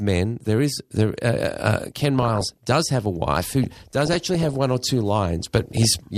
men. There is there, uh, uh, uh, Ken Miles does have a wife who does actually have one or two lines, but his